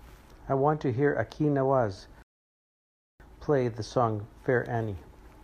I want to hear Aki Nawaz, play the song fair annie.